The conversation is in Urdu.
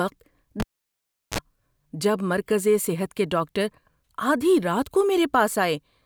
وقت جب مرکزِ صحت کے ڈاکٹر آدھی رات کو میرے پاس آئے